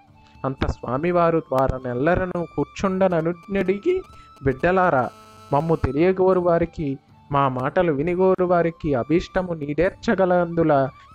అంత స్వామివారు ద్వారా నెల్లరను కూర్చుండననుడిగి బిడ్డలారా మమ్ము తెలియగోరు వారికి మా మాటలు వినిగోరు వారికి అభీష్టము నీడేర్చగలందుల